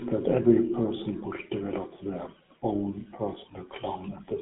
that every person would develop their own personal clown at this